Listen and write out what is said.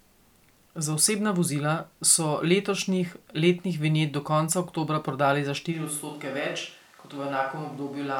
Za osebna vozila so letošnjih letnih vinjet do konca oktobra prodali za štiri odstotke več kot v enakem obdobju